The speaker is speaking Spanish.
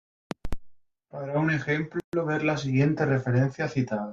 Para un ejemplo ver la siguiente referencia citada.